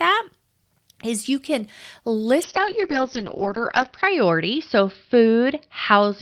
that is you can list out your bills in order of priority. So, food, housing,